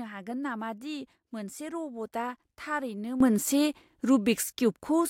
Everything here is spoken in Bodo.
हागोन नामा दि मोनसे रबटआ थारैनो मोनसे रुबिक्स किउबखौ